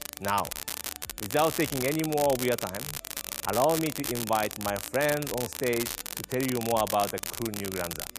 Now, without taking any more of your time, allow me to invite my friend on stage to tell you more about the cool new Glanza.